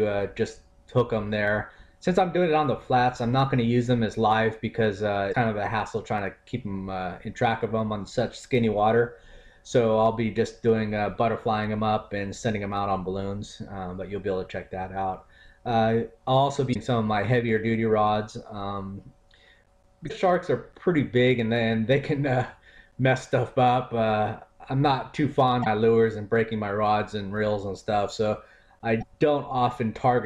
uh, just hook them there. Since I'm doing it on the flats, I'm not going to use them as live because uh, kind of a hassle trying to keep them uh, in track of them on such skinny water. So I'll be just doing butterflying them up and sending them out on balloons, um, but you'll be able to check that out. Uh, I'll also be some of my heavier duty rods um, sharks are pretty big and then they can uh, mess stuff up. Uh, I'm not too fond my lures and breaking my rods and reels and stuff, so I don't often target